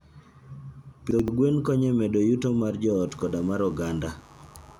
Pidho gwen konyo e medo yuto mar joot koda mar oganda.